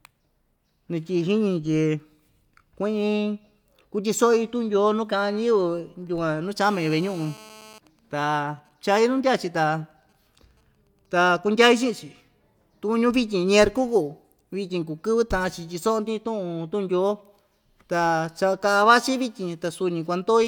nityi'i xiñi tyi ku'in kutyiso'i tu'un ndyoo nu ka'an ñɨvɨ yukuan nuu cha'an mai ve'e ñu'un ta chaai nuu ndyaa‑chi ta ta kundyai chi'in‑chi tukuñu vityin ñerku kuu vityin kuu kɨvɨ ta'an‑chi tyiso'o‑ndi tu'un tu'un ndyoo ta cha ka'a vachi vityin ta suñi kuandoi